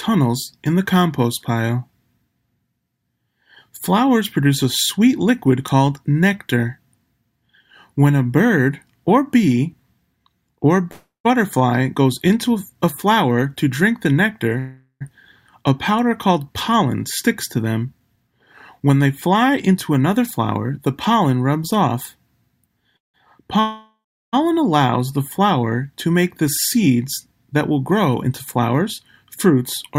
tunnels in the compost pile. Flowers produce a sweet liquid called nectar. When a bird or bee or butterfly goes into a flower to drink the nectar, a powder called pollen sticks to them. When they fly into another flower, the pollen rubs off. Pollen allows the flower to make the seeds that will grow into flowers, fruits, or